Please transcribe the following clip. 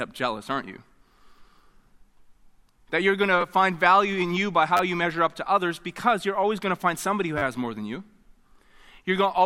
up jealous, aren't you? That you're going to find value in you by how you measure up to others because you're always going to find somebody who has more than you. You're always